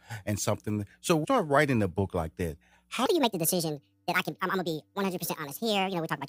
And something. So when start writing a book like that, how do you make the decision that I can? I'm, I'm gonna be 100% honest here. You know, we talk about